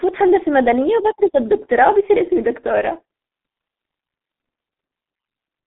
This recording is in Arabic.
بفوت هندسة مدنية وبدرس الدكتوراه بصير اسمي دكتورة